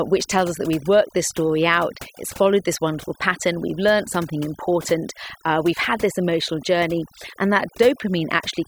which tells us that we've worked this story out. It's followed this wonderful pattern. We've learned something important. Uh, we've had this emotional journey. And that dopamine actually